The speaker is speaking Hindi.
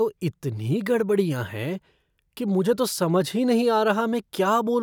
तो इतनी गड़बड़ियाँ हैं कि मुझे तो समझ ही नहीं आ रहा मैं क्या